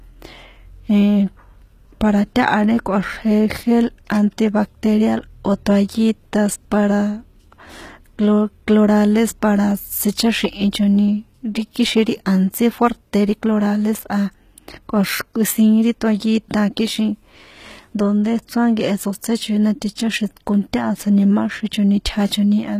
para enn para táha ri kꞌuaxrje gel antibacteria toallitas para clo cloralex para tsicháxi̱hichoni kixin ri a̱ntsí fuérte̱ ri cloralex a kꞌua ko siín ri toallita a kixin donde chrán nkehe tsotséchoni na ticháxi̱n con táha tsjo̱nimáxichon itjachoni